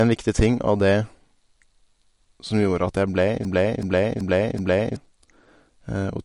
En viktig ting, og det som gjorde at jeg ble i og